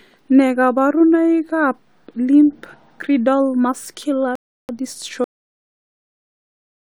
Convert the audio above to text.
Nee kabarunoikab Limb girdle muscular dystrophy